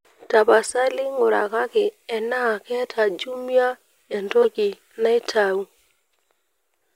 tapasali ngurai enaa keeta jumia entoki naitau